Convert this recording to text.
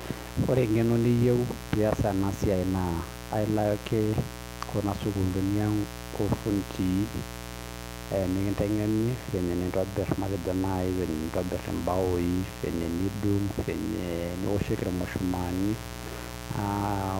Ore eng'eno niyeu piyas ena siai naa ailake kuna sukulini ang' oo fundi aisho mikinteng'eni fenye nintobir matejo fenye nintobir ibaoi fenye nidung' fenye nioshoki irmushumani aa